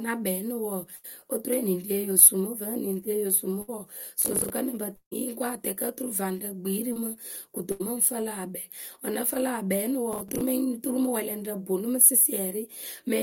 na kpɛɛ ǝnɨ wǝǝ oturu eniŋrie yo su mɨ, vǝ́ eniŋrie yo su mɨ ǝnɨ wǝǝ, sooso kǝ́ ŋ́ nǝ pǝ yi ŋ́ ko atɛɛkǝ oturu vaŋrǝ gbii rǝ mɨ kɨto mɨ ŋ fǝǝlɨ akpɛɛ wǝ́ ŋ́ nǝ fǝǝlɨ akpɛɛ ǝnɨ wǝǝ oturu mɨ wɛlɛŋrǝ bonu mɨ sɩsiɛrɩ. Mǝŋ